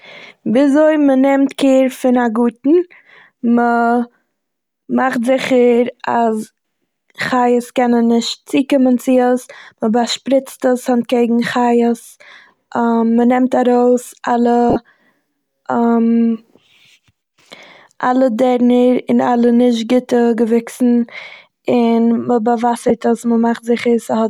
וויזוי מ'נעמט קעיר פון א גארטן. מ'מאכט זיכער אז חיות קענען נישט צוקומען צו עס- מ'באשפריצט עס אנטקעגן חיות, מ'נעמט ארויס אלע אלע דערנער און אלע נישט גוטע געוויקסן און מ'באוואסער'ט עס- מ'מאכט זיכער ס'האט